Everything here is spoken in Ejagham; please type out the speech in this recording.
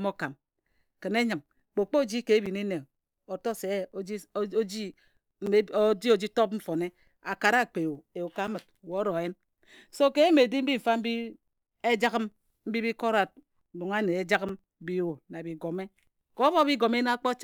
omo kām kin enyim kpe okpo ji ka ebini nne ator eh oji oji tob nfone akara kpe eyu ye ka amid ye oro yen. so ka eyu ye ka amid te oro yen. So ka eyim edim mbi mfa mbi Ejaham mbi ikora wud nnon ane Ejagham bi iyu na bi igȯme. Ka ebu mbi igȯme na kpo